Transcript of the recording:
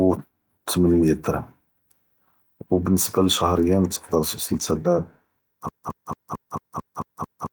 ותמנמיה דרהם, ו בניסבה לשהריה תقدر תוסל חתה